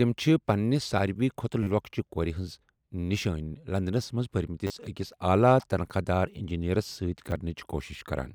تِم چھِ پنِنہِ ساروٕے کھۄتہٕ لۄکچہِ کورِ ہٕنٛز نشٲنۍ لندنَس منٛز پرِمٕتِس أکِس اعلیٰ تنخواہ دار انجینئرَس سۭتۍ کرنٕچ کوُشِش کران۔